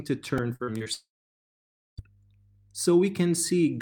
to turn from your So we can see